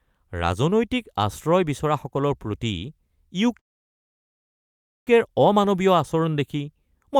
ৰাজনৈতিক আশ্ৰয় বিচৰাসকলৰ প্ৰতি ইউকে-ৰ অমানৱীয় আচৰণ দেখি